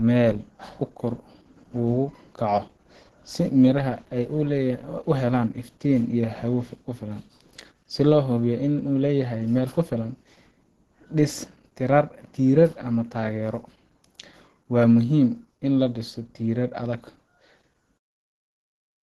meel uu kor ugu kaco, si miraha ay u helaan iftiin iyo hawada ku filan. Si loo hubiyo in uu leeyahay meel ku filan: Dhis tiirar ama taageero: Waa muhiim in la dhiso tiirar adag ama xarig